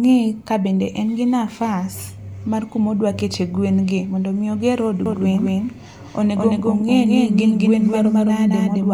ong'i ka bende en gi nafas mar kumodwa kete gwen gi .Mondo mi oger od gwen onego ong'e ni gin gwen marom nade modwa